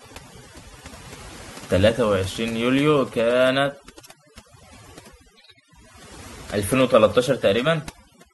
23 يوليو كانت 2013 تقريبا